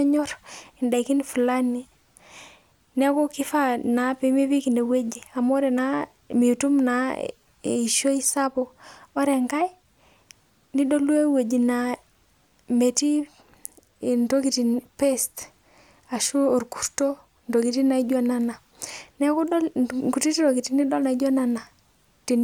nemenyor ndakin flami neaku mipik inewueji amu mitum naa eishoi sapuk ore enkae nidol wuejitin na metiii intokitin orkurto nidol ntokitin kutitik